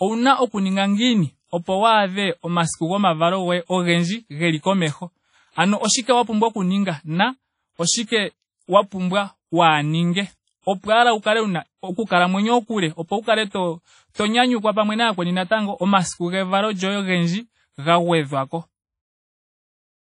owuna oku ninga ngiini opo waadhe omamsiku gomavalo goye ogendji geli komeho. Ano oshike wa pumbwa oku ninga na oshike wa pumbwa waaha ninge. Opo ashike wu kale wuna oku kalamwenyo okule. opo wu kale to- to- nyanyukwa pamwe nayakweni natango omasiku gevalo lyoye ogendji ga gwedhwako